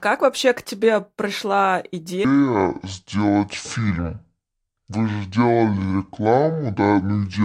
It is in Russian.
как вообще к тебе пришла идея сделать фильм? Вы же делали рекламу, да, ну и